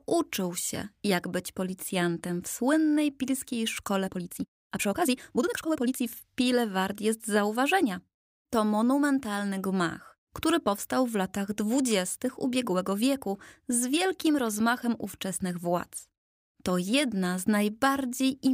uczył się, jak być policjantem w słynnej pilskiej szkole policji. A przy okazji budynek szkoły policji w Pile wart jest zauważenia. To monumentalny gmach, który powstał w latach dwudziestych ubiegłego wieku z wielkim rozmachem ówczesnych władz. To jedna z najbardziej